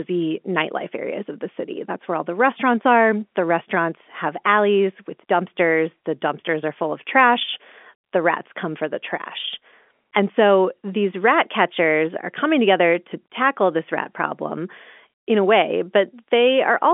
busy nightlife areas of the city. That's where all the restaurants are. The restaurants have alleys with dumpsters. The dumpsters are full of trash. The rats come for the trash. And so, these rat catchers are coming together to tackle this rat problem in a way, but they are